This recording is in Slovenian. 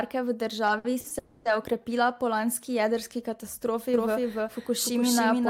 v državi se je okrepila po lanski jedrski katastrofi v Fukušimi na Japonskem.